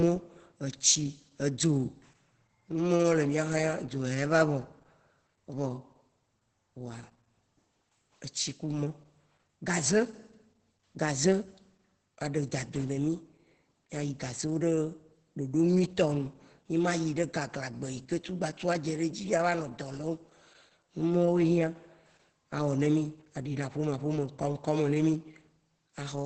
etsi, edzɔ. Ŋu mɔ le mía hãya dzua ya va vɔ. Vɔa, etsi ku mɔ, gazẽ, gazẽ, a ɖe dado ne mí mía yi gazẽ wu ɖe ɖeɖe nyui tɔ. Mí ma yi ɖe gagla gbe yi ke tukpatu wa dzɛɖedzi wa va nɔ dɔ leo, nu mao hiã a wɔ nɛ mí a ɖiɖe aƒe me aƒe me, kɔ me kɔ me nɛ mí. A xɔ